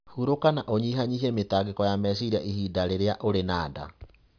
Hurũka na ũnyihanyihie mĩtangĩko ya meciria ihinda rĩrĩa ũrĩ na nda.